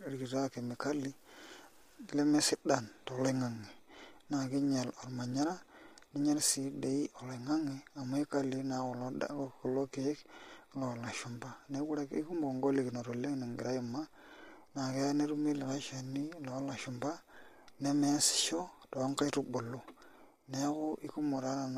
enkiti chemicali lemesidan toloingani na kinyal ormanyara ninyal si dei oloingangi amu kulo kiek lolashumba, neakubkekumok ngolikinot nikingira aimaa na keya netumi likae shani lolashumba nemeaisho tonkaitubuluneaku kekumok